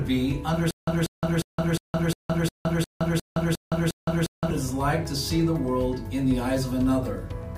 be under it is like to see the world in the eyes of another.